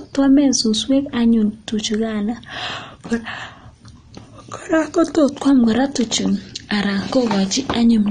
kwamen suswek anyun tuchugan koraa kot kwam tuchu anan kokachin anyun